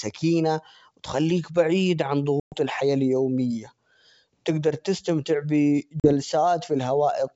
وبالسكينة و بتخليك بعيد عن ضغوط الحياة اليومية ،تجدر تستمتع بجلسات في الهواء